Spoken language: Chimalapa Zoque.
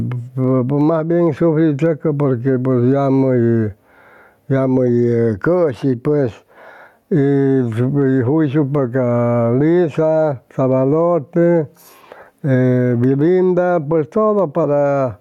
mas bien sufrichʉcʉ porque pues yamʉ hʉy yamʉ hʉy cʉshi pues y hʉy juyshucpa ca lisa sabalote e bilinda pues todo para